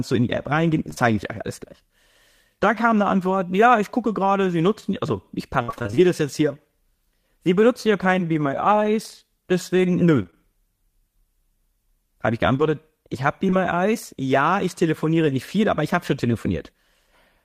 du in die App reingehen, zeige ich euch alles gleich. Da kam eine Antwort, ja, ich gucke gerade, sie nutzen, also ich paraphrasiere das jetzt hier, Sie benutzen ja kein Be My Eyes, deswegen nö. Habe ich geantwortet, ich habe Be My Eyes, ja, ich telefoniere nicht viel, aber ich habe schon telefoniert.